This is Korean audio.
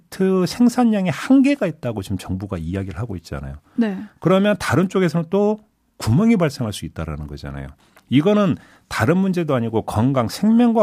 키트 생산량에 한계가 있다고 지금 정부가 이야기를 하고 있잖아요. 네. 그러면 다른 쪽에서는 또 구멍이 발생할 수 있다라는 거잖아요. 이거는 다른 문제도 아니고 건강 생명과